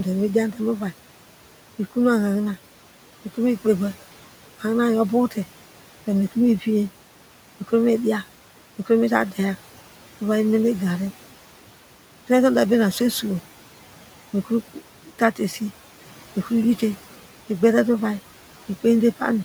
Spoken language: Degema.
do miyidim mu ovai mikon ohahina mikro mikpe va ohahina yo obow te do mikre moviye mikr midi a mike medeya miekre medi gari sunday ubian nu asu suwon mikrotate esi mikroyite megbedite ovai mikpeyi depani